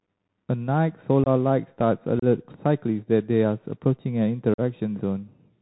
at night solar light studs alert cyclists that they are approaching an interaction zone